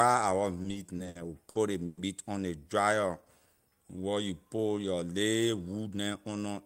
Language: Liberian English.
our meat neh we put ley meat on ley dryer wor you put your ley wood neh under